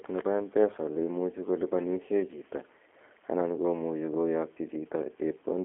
nepo Mpesa ole imuchi kolipanishe chito anan ko muchi koyakchi chito chepkondok